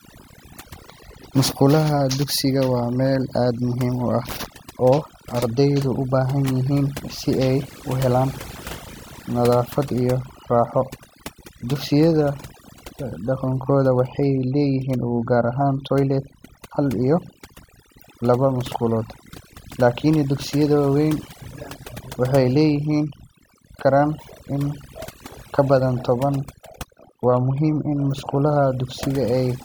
Musqulaha dugsigu waa meel aad muhiim u ah oo ardaydu u baahan yihiin si ay u helaan nadaafad iyo raaxo. Dugsiyada badankood waxay leeyihiin ugu yaraan toilet hal iyo laba musqulood, laakiin dugsiyada waaweyn waxay yeelan karaan in ka badan toban. Waa muhiim in musqulaha dugsiga ay